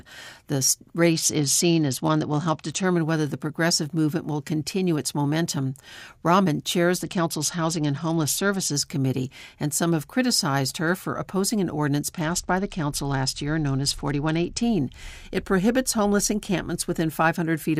The race is seen as one that will help determine whether the progressive movement will continue its momentum. Raman chairs the Council's Housing and Homeless Services Committee, and some have criticized her for opposing an ordinance passed by the Council last year, known as 4118. It prohibits homeless encampments within 500 feet